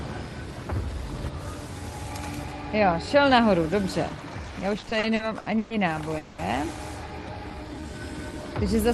Jo, šel nahoru, dobře. Já už tady nemám ani náboje. Takže